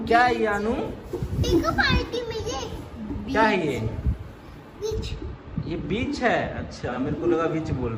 क्या है यानू देखो पार्टी में ये क्या है ये बीच ये बीच है अच्छा मेरे को लगा बीच बोल